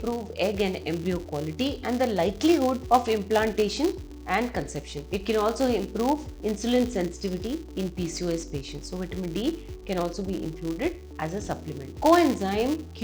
improve egg and embryo quality and the likelihood of implantation and conception. It can also improve insulin sensitivity in PCOS patients. So vitamin D can also be included as a supplement. Coenzyme